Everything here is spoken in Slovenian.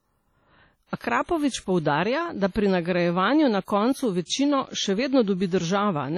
Akrapovič poudarja, da pri nagrajevanju na koncu večino še vedno dobi država,